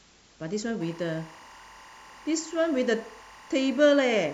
but this one with the this one with the table leh